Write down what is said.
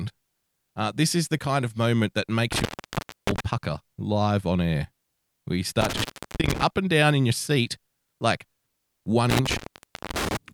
uh, this is the kind of moment that makes pucker live on air, where you start up and down in your seat, like one